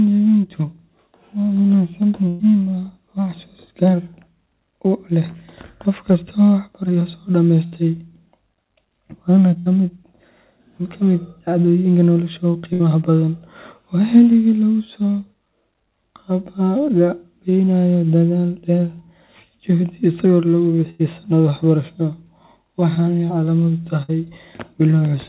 jebintu waa munaasabad muhiim ah oo xusuus gaar ah u leh qof kasta oo waxbarasho soo dhameystay, waana mid ka mid ah dhacdooyinka nolosha ugu qiimaha badan. Waa xilligii lagu soo gabagabeynayo dadaal dheer, juhdi iyo sabir lagu bixiyey sannado waxbarasho, waxaana ay calaamad u tahay bilow cusub